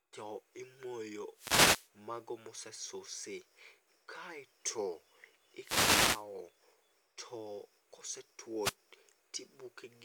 to imoyo mago mose susi kaeto ikawo to kosetuo to ibuke